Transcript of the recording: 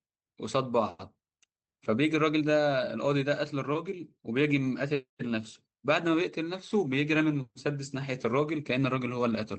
قصاد بعض فبيجي الراجل ده القاضي ده قتل الراجل وبيجي مقتل نفسه بعد ما بيقتل نفسه بيجي رامي المسدس ناحية الراجل كأن الراجل هو اللي قتله